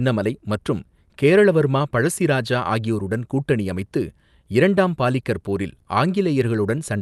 சின்னமலை மற்றும் கேரள வர்மா பழஸ்ஸி ராஜா ஆகியோருடன் கூட்டணி அமைத்து இரண்டாம் பாலிகர் போரில் ஆங்கிலேயர்களுடன்